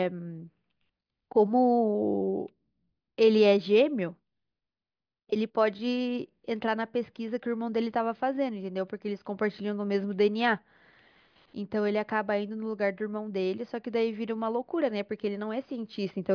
como ele é gêmeo, ele pode entrar na pesquisa que o irmão dele estava fazendo, entendeu? Porque eles compartilham do mesmo DNA. Então ele acaba indo no lugar do irmão dele, só que daí vira uma loucura, né? Porque ele não é cientista, então